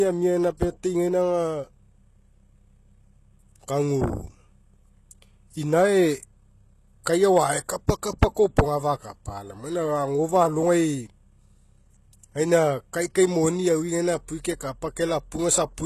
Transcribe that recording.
miamia gaina birthday gaina aga kagu inae kai agao aekapakapa kopoga aga fakapa laoma. Gama agofa'a alogai gaina kai kai moni aui gaina apui kekapa ke lau apu aga isa apui